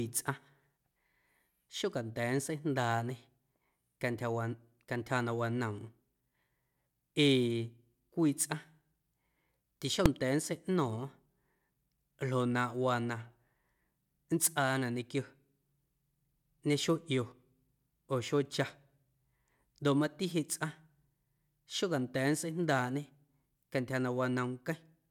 tsꞌaⁿ xocanda̱a̱ nntseijndaaꞌñê cantyja waa cantyja na wanoomꞌm ee cwii tsꞌaⁿ tixonda̱a̱ nntseiꞌno̱o̱ⁿꞌo̱ⁿ ljoꞌnaꞌ waa na nntsꞌaanaꞌ ñequioñe xuee ꞌio oo xuee cha ndoꞌ mati jeꞌ tsꞌaⁿ xocanda̱a̱ ntseijndaaꞌñê cantyja na wanoomꞌ nqueⁿ